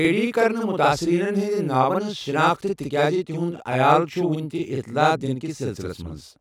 Greedy کٔر نہٕ متٲثرینن ہنٛدۍ ناون ہنٛز شناختہٕ، تِکیازِ تہنٛد عیال چھِ وُنہِ تہِ اطلاع دِنہٕ کِس سلسِلس منٛز۔